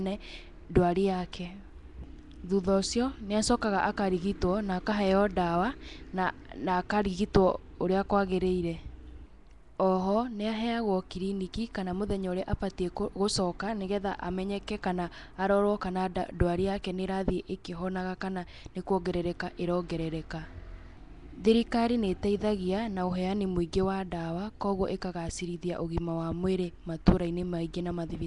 ndwari yake. Thutha ũcio, nĩ acokaga akarigitwo na akaheo ndawa, na akarigitwo ũrĩa kwagĩrĩire. O ho nĩ aheagwo kiriniki kana mũthenya ũrĩa abatiĩ gũcoka, nĩgetha amenyeke kana arorwo kana ndwari yake nĩ ĩrathiĩ ĩkĩhonaga kana nĩkuongerereka ĩrongerereka. Thirikari nĩ ĩteithagia na ũheani mũingĩ wa ndawa, kũguo ĩkagacĩrithia ũgima wa mwĩrĩ matũra-inĩ maingĩ na